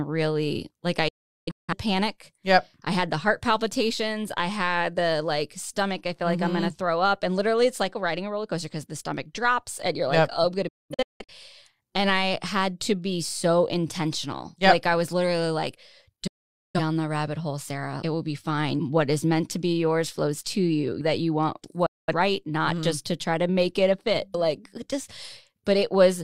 really, like I did, I had the panic. Yep. I had the heart palpitations. I had the like stomach. I feel like mm-hmm. I'm going to throw up. And literally, it's like riding a roller coaster because the stomach drops and you're like, yep. oh, I'm going to be sick. And I had to be so intentional. Yep. Like I was literally like, down the rabbit hole, Sarah. It will be fine. What is meant to be yours flows to you, that you want what right, not mm-hmm. just to try to make it a fit. Like, just, but it was